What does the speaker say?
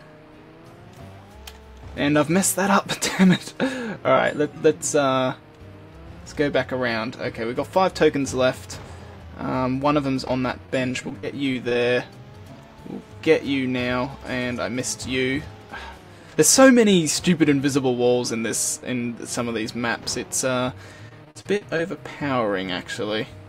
And I've messed that up, damn it. Alright, let, us let's, uh, let's go back around. Okay, we've got five tokens left. Um, one of them's on that bench. We'll get you there. We'll get you now, and I missed you. There's so many stupid invisible walls in this, in some of these maps. It's uh, it's a bit overpowering actually.